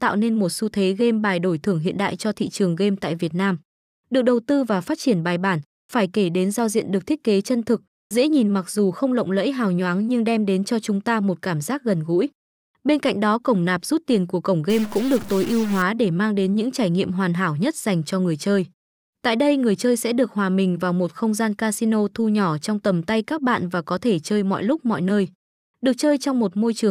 tạo nên một xu thế game bài đổi thưởng hiện đại cho thị trường game tại Việt Nam. Được đầu tư và phát triển bài bản, phải kể đến giao diện được thiết kế chân thực, dễ nhìn mặc dù không lộng lẫy hào nhoáng nhưng đem đến cho chúng ta một cảm giác gần gũi. Bên cạnh đó cổng nạp rút tiền của cổng game cũng được tối ưu hóa để mang đến những trải nghiệm hoàn hảo nhất dành cho người chơi. Tại đây người chơi sẽ được hòa mình vào một không gian casino thu nhỏ trong tầm tay các bạn và có thể chơi mọi lúc mọi nơi. Được chơi trong một môi trường